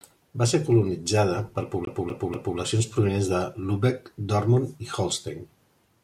Va ser colonitzada per poblacions provinents de Lübeck, Dortmund i Holstein.